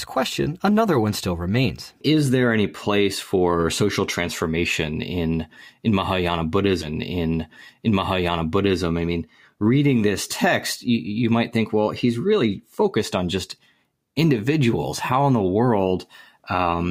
question, another one still remains. Is there any place for social transformation in, in Mahayana Buddhism? I mean, reading this text, you, you might think, well, he's really focused on just individuals. How in the world um,